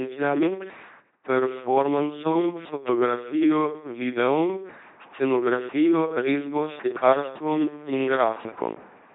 performansom, fotografijo, videom, scenografijo, risbo, slikarstvom in grafiko.